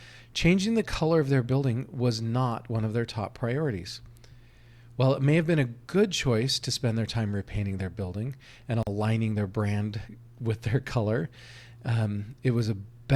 Changing the color of their building was not one of their top priorities. While it may have been a good choice to spend their time repainting their building and aligning their brand with their color, um, it was a better